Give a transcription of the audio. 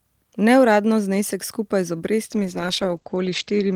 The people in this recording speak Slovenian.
Neuradno znesek skupaj z obrestmi znaša okoli štiri